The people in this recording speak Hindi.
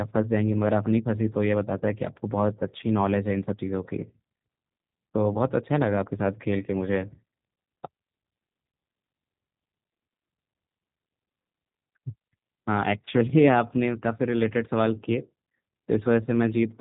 आप फंस जाएंगे मगर आप नहीं फंसी तो ये बताता है कि आपको बहुत अच्छी नॉलेज है इन सब चीज़ों की तो बहुत अच्छा लगा आपके साथ खेल के मुझे हाँ एक्चुअली आपने काफ़ी रिलेटेड सवाल किए तो इस वजह से मैं जीत